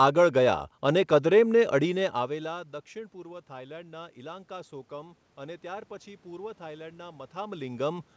આગળ ગયા અને કદરેમને અડીને આવેલા દક્ષિણ પૂર્વ થાઈલેન્ડના ઈલાન્કાસોકમ અને ત્યારપછી પૂર્વ થાઈલેન્ડના મથામલિંગમ